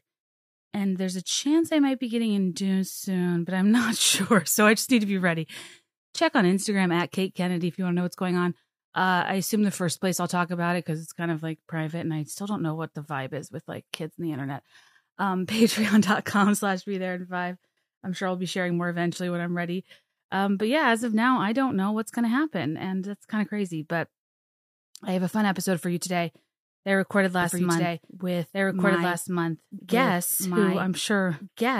and there's a chance I might be getting induced soon, but I'm not sure. So I just need to be ready. Check on Instagram at Kate Kennedy if you want to know what's going on. Uh, I assume the first place I'll talk about it because it's kind of like private, and I still don't know what the vibe is with like kids and the internet. Um, Patreon.com slash be there in five. I'm sure I'll be sharing more eventually when I'm ready. Um, but yeah, as of now, I don't know what's going to happen, and that's kind of crazy. But I have a fun episode for you today. I recorded last month with my guests who I'm sure